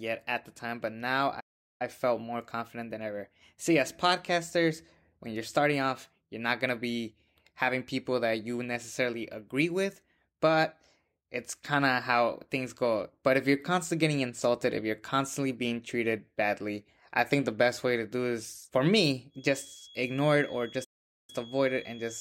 yet at the time, but now I felt more confident than ever. See, as podcasters, when you're starting off, you're not going to be having people that you necessarily agree with, but it's kind of how things go. But if you're constantly getting insulted, if you're constantly being treated badly, I think the best way to do is, for me, just ignore it or just avoid it and just let